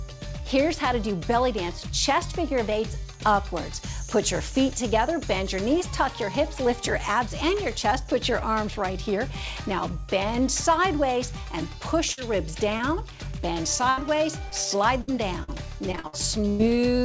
Here's how to do belly dance, chest figure of eights upwards. Put your feet together, bend your knees, tuck your hips, lift your abs and your chest, put your arms right here. Now bend sideways and push your ribs down. Bend sideways, slide them down. Now smooth